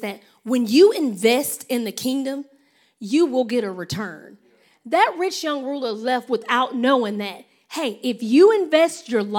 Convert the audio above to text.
that when you invest in the kingdom, you will get a return. That rich young ruler left without knowing that, hey, if you invest your